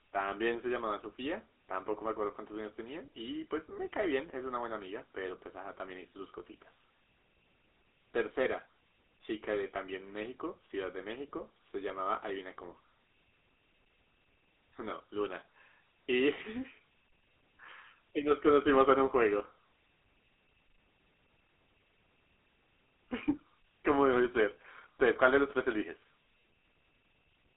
también se llamaba Sofía, tampoco me acuerdo cuántos años tenía, y pues me cae bien, es una buena amiga, pero pues ajá, también hizo sus cositas. Tercera, chica de también México, Ciudad de México, se llamaba, adivina cómo, no, Luna. Y, y nos conocimos en un juego, como debe ser. Entonces, ¿cuál de los tres eliges?